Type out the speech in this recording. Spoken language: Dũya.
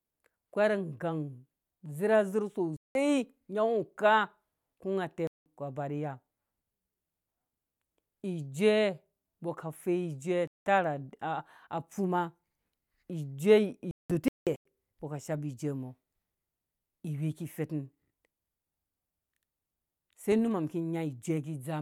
kwɛr ngang zer azer sosei nya ngu uga kũ nga utɛm kũ ba rri iya ijuɛ mbɔ ka fɛi ijuɛ tara a fuma ijuɛ mbɔ ka shapi ijuɛ mɔ ifɛr mum sei numha mum ki nya ki dzaa